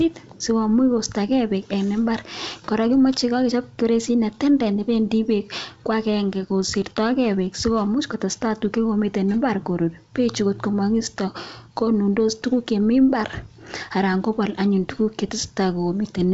sikomuch koistokee beek eng imbaar. Kora, kimachei kechop feresit ne tenden nebendi beek ko agenge kosiptoike beek sikomuch kotestai tuguk che komiten imbaar koruut. Beechu kotko makiisto konundos tuguk chemi imbaar anan kopol anyun tuguk chekotesetai eng